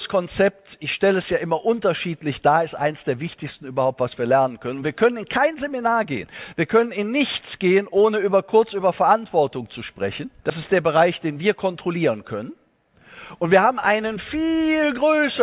ich stelle es ja immer unterschiedlich dar, ist eins der wichtigsten überhaupt, was wir lernen können. Wir können in kein Seminar gehen. Wir können in nichts gehen, ohne über kurz über Verantwortung zu sprechen. Das ist der Bereich, den wir kontrollieren können. Und wir haben einen viel größeren